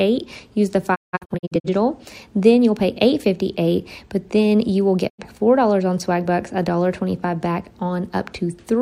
Use the 5 off 20 digital. Then you'll pay $8.58, but then you will get back $4 on Swagbucks, $1.25 back on up to